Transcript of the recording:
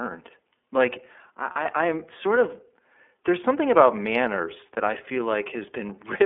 Like I, I am sort of there's something about manners that I feel like has been ripped